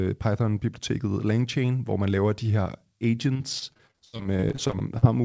Python-biblioteket LangChain, hvor man laver de her agents, som, øh, som har